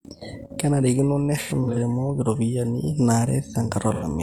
kenarikino neshum ilairemok irropiani naaret tenkata olameyu